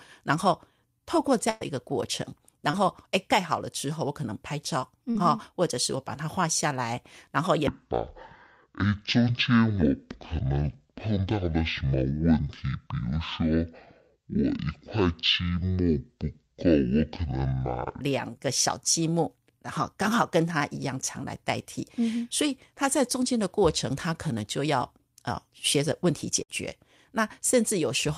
然后透过这样的一个过程。然后，哎，盖好了之后，我可能拍照，啊，或者是我把它画下来，然后也把，哎，中间我可能碰到了什么问题，比如说我一块积木不够，我可能拿两个小积木，然后刚好跟它一样长来代替。嗯，所以他在中间的过程，他可能就要啊学着问题解决。那甚至有时